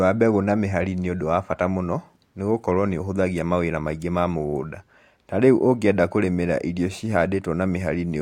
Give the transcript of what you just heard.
wa mbegũ na mĩhari nĩ ũndũ wa bata mũno, nĩ gũkorwo nĩ ũhũthagia mawĩra maingĩ ma mũgũnda. Tarĩu ũngĩenda kũrĩmĩra irio cihandĩtwo na mĩhari nĩ